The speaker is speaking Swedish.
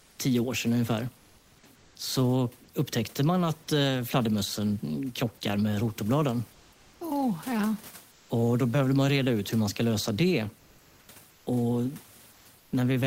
tio år sedan ungefär så upptäckte man att eh, fladdermössen krockar med rotorbladen. Oh, ja. Och då behövde man reda ut hur man ska lösa det. Och när vi